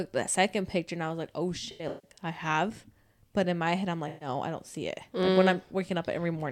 that second picture and I was like, oh shit, like I have. But in my head, I'm like, no, I don't see it. Mm. Like when I'm mm. waking up every morning.